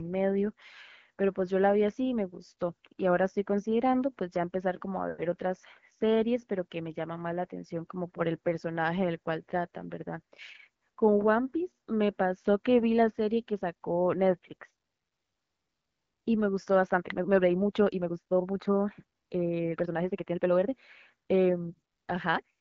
en medio, pero pues yo la vi así y me gustó. Y ahora estoy considerando pues ya empezar como a ver otras series, pero que me llaman más la atención como por el personaje del cual tratan, ¿verdad? Con One Piece me pasó que vi la serie que sacó Netflix y me gustó bastante. Me, me reí mucho y me gustó mucho eh, el personaje este que tiene el pelo verde. Em, ajá.